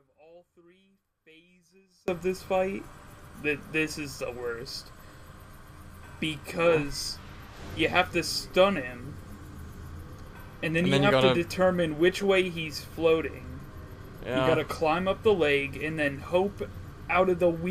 of this fight, that this is the worst because you have to stun him, and then, and you, have gotta... to determine which way he's floating. Yeah. You gotta climb up the leg and then hope out of the